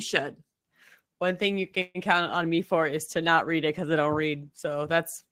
should. One thing you can count on me for is to not read it because I don't read. So that's